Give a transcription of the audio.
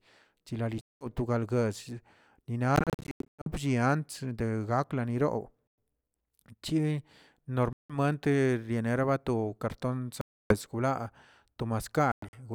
yalichauch togalguezə ninara chip tiop llia atzə de gaklə row chiꞌ normalmente yenerabato ton serbues to maskali